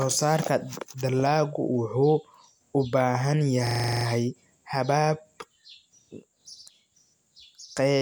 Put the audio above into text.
Wax-soo-saarka dalagga wuxuu u baahan yahay habab